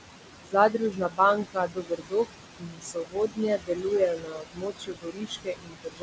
Zadružna banka Doberdob in Sovodnje deluje na območju goriške in tržaške